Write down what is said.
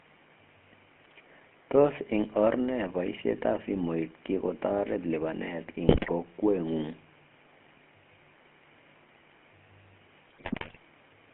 Tos ing or nee paishet ab simoit kikotaret lipanet ing kokwet ngung